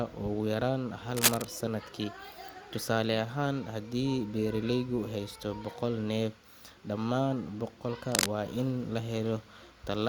ugu yaran hal mar sanadkii tusale ahan hadii beeraleygu haystana boqolal nel daaman boqolka waa in lahelo